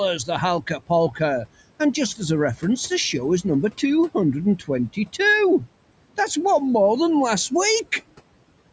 Colors, the Halka Polka. And just as a reference, the show is number 222. That's one more than last week.